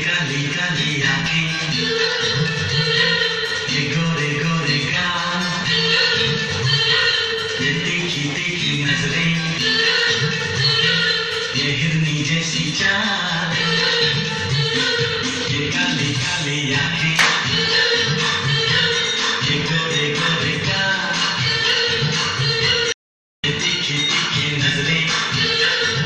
काली काली आंखें ये गोरे गोरे कान ये तीखी तीखी नजरें ये हिरनी जैसी चाल ये काली काली आंखें ये गोरे गोरे कान ये तीखी तीखी